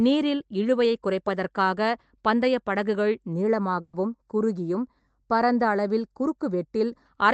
நீரில் இழுவையைக் குறைப்பதற்காக பந்தயப் படகுகள் நீளமாகவும், குறுகியும், பரந்த அளவில் குறுக்குவெட்டில்